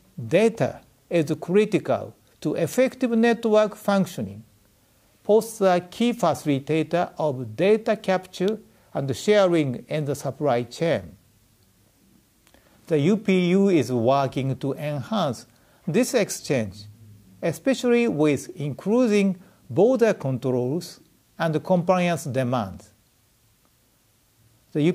data is critical to effective network functioning. Posts are key facilitator of data capture and sharing in the supply chain. The UPU is working to enhance this exchange, especially with increasing border controls and compliance demands. The